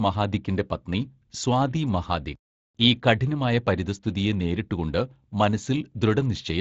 മഹാദിക്കിന്റെ പത്‌നി സ്വാതി മഹാദിക് ഈ കഠിനമായ പരിതസ്ഥിതിയെ നേരിട്ടുകൊണ്ട് മനസ്സില്‍ ദൃഢനിശ്ചയം